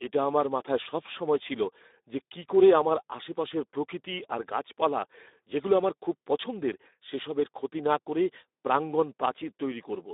এটা আমার মাথায় সবসময় ছিল যে কী করে আমরা আশেপাশের প্রকৃতি আর গাছপালা যেগুলো আমার খুব পছন্দের, সেসবের ক্ষতি না করে প্রাঙ্গণ প্রাচীর তৈরি করব!